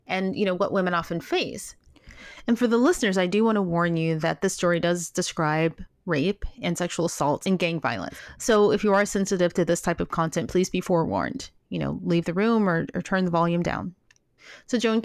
and, you know, what women often face. And for the listeners, I do want to warn you that this story does describe rape and sexual assault and gang violence. So if you are sensitive to this type of content, please be forewarned. You know, leave the room or, or turn the volume down. So, Joan,